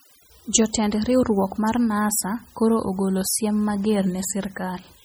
Jotend riuruwok mar NASA koro ogolo siem mager ne sirkal